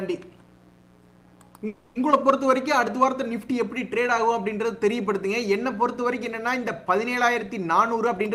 உங்களை பொறுத்த வரைக்கும் அடுத்த வாரத்தை நிஃப்டி எப்படி ட்ரேட் ஆகும் அப்படின்றது தெரியப்படுத்துங்க என்னை பொறுத்த வரைக்கும் என்னென்னா இந்த பதினேழாயிரத்தி நானூறு அப்படின்றது